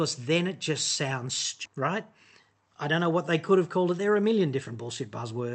because then it just sounds stupid, right? I don't know what they could have called it. There are a million different bullshit buzzwords